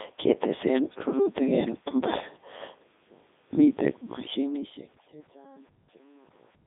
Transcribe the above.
keteseen rurutiik en mbaar miten mashinisheek che chaang cheimuuch koyaguun